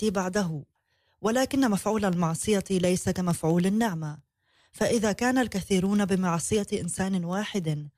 بعده ولكن مفعول المعصية ليس كمفعول النعمة فإذا كان الكثيرون بمعصية إنسان واحد